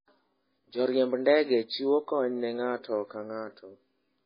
Joriemb ndege chiwo kony ne ng'ato ka ng'ato.